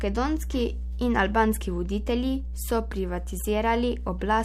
Makedonski in albanski voditelji so privatizirali oblast